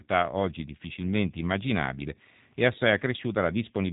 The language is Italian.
crudeltà oggi difficilmente immaginabile, e assai accresciuta la disponibilità